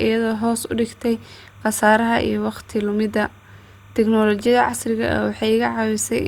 iyadoo hoos u dhigtay khasaaraha iyo waqtiga lumay. Tignoolajiyada casriga ah waxay iga caawisay